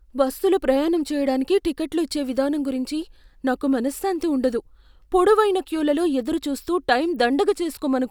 బస్సులో ప్రయాణం చేయడానికి టికెట్లు ఇచ్చే విధానం గురించి నాకు మనశ్శాంతి ఉండదు, పొడవైన క్యూలలో ఎదురుచూస్తూ టైం దండగ చేసుకోమనుకుందాం.